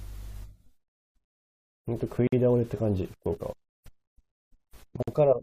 ほんと食い倒れって感じ、福岡は。まあ、から、